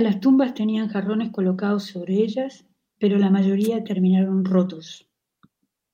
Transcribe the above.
las tumbas tenían jarrones colocados sobre ellas, pero la mayoría terminaron rotos.